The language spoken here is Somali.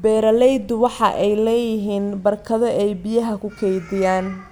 Beeraleydu waxa ay la� yihiin barkado ay biyaha ku kaydiyaan.